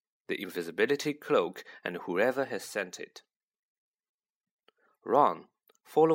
The invisibility cloak and whoever had sent it. Ron, full